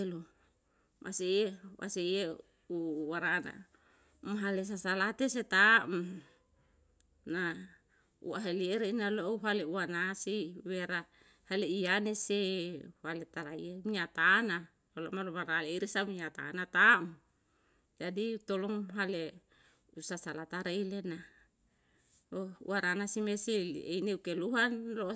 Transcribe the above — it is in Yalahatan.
helu maseiye, msaeiye u warana. Um hale sasalate se tam, na waheli ere inalo'o pale uwana si wera hale iyane se, taraiye minya tanah, kalomo ruma raire sa minya tanah tam, jadi tolum hale sasala tare ini na, lo warana si mesie lili eineu keluhan ro'osa